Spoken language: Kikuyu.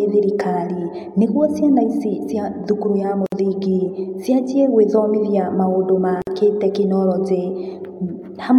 thirikari, nĩguo ciana ici cia thukuru wa mũthingi cianjie gũĩthomithia maũndu ma kĩ-tekinoronjĩ. Hamwe